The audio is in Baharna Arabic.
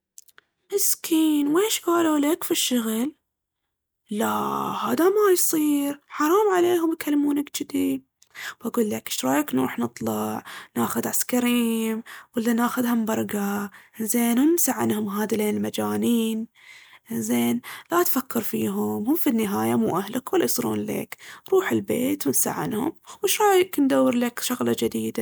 لا هذا ما يصير حرام عليهم يكلمونك جذي. بقول ليك شرياك نروح نطلع ناخذ عسكريم ولا ناخذ همبرقا انزين وننسى عنهم هاذيلين المجانين. انزين لا تفكر فيهم، هم في النهاية مو أهلك ولا يصيرون ليك. روح البيت وانسى عنهم، وشرايك ندور ليك شغلة جديدة؟